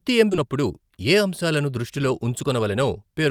ఎంపిక చేయునప్పుడు ఏ అంశాలను దృష్టిలో ఉంచుకొనవలెనో